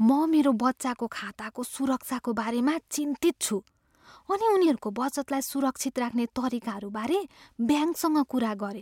म मेरो बच्चाको खाताको सुरक्षाको बारेमा चिन्तित छु अनि उनीहरूको बचतलाई सुरक्षित राख्ने तरिकाहरूबारे ब्याङ्कसँग कुरा गरेँ।